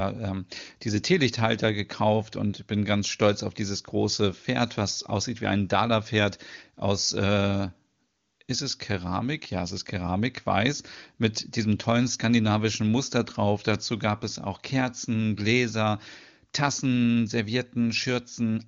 ähm, diese Teelichthalter gekauft und bin ganz stolz auf dieses große Pferd, was aussieht wie ein Dala-Pferd aus... Äh, ist es Keramik? Ja, es ist Keramik, weiß, mit diesem tollen skandinavischen Muster drauf. Dazu gab es auch Kerzen, Gläser, Tassen, Servietten, Schürzen,